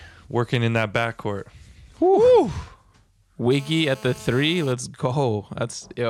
working in that backcourt. Woo! Wiggy at the three. Let's go. That's